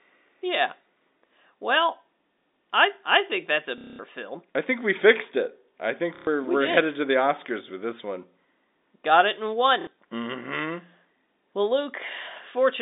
Yeah. Well, I I think that's a better film. I think we fixed it. I think we're we are we are headed to the Oscars with this one. Got it in one. Mm-hmm. Well, Luke, fortunately,